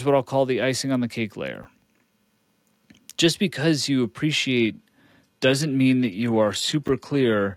what I'll call the icing on the cake layer. Just because you appreciate doesn't mean that you are super clear